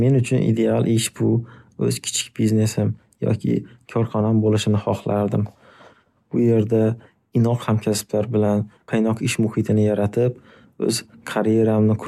Men uchun ideal ish bu, oʻz kichik biznesim, yoki korxonam bo'lishini xohlardim. Bu yerda inoq hamkasblar bilan qaynoq ish muhitini yaratib, o'z karyeramni